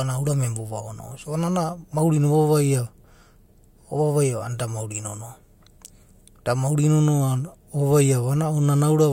urame na vovaonia, orina ana maurina ovavaiva a’anana da mauri nonoa, da mauri nonoa ova vaiava ounanai nana